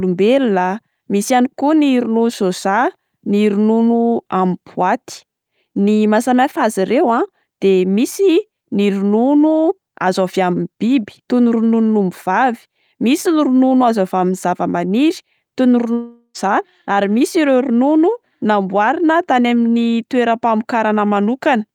n'olombelona, misy ihany koa ny ronono soja, ny ronono amin'ny boaty. Ny maha samy hafa azy ireo a de misy ny ronono azo avy amin'ny biby toy ny rononon'omby vavy, misy ny ronono azo avamin'ny zava-maniry toy ny ronono soja, ary misy ireo ronono namboarina tany amin'ny toeram-pamokarana manokana.